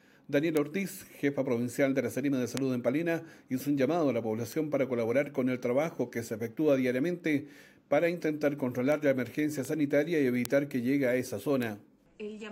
Daniel Ortiz, jefa provincial de la Serena de Salud en Palina, hizo un llamado a la población para colaborar con el trabajo que se efectúa diariamente para intentar controlar la emergencia sanitaria y evitar que llegue a esa zona el